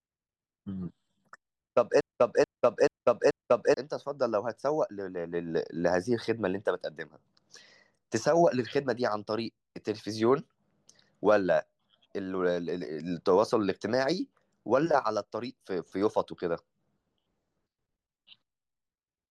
مم. طب انت انت اتفضل لو هتسوق ل... ل... ل... لهذه الخدمة اللي انت بتقدمها تسوق للخدمة دي عن طريق التلفزيون ولا ال- ال- ال- التواصل الاجتماعي ولا على الطريق في في يفط وكده